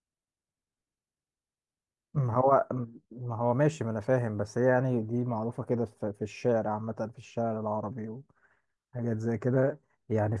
ما هو ما هو ماشي ما أنا فاهم بس هي يعني دي معروفة كده في في الشعر عامة في الشعر العربي حاجات زي كده يعني